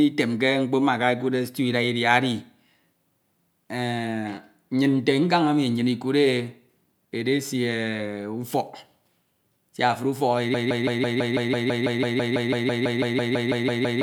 mitemke mkpo mbakara ekuudde stew ida idia nnyin nte nkan enu nnyin ikuud e edesi ufọk. Yak efuri owu, edinak mmaketatin